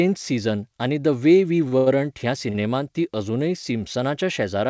season आनी the way we weren't ह्या सिनेमांत ती अजूनय सिम्पसनाच्या शेजाराक